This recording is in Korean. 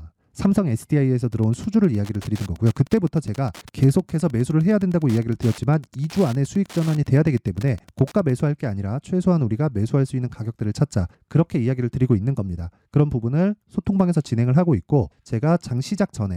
삼성 SDI에서 들어온 수주를 이야기를 드리는 거고요. 그때부터 제가 계속해서 매수를 해야 된다고 이야기를 드렸지만 2주 안에 수익 전환이 돼야 되기 때문에 고가 매수할 게 아니라 최소한 우리가 매수할 수 있는 가격들을 찾자 그렇게 이야기를 드리고 있는 겁니다. 그런 부분을 소통방에서 진행을 하고 있고 제가 장 시작 전에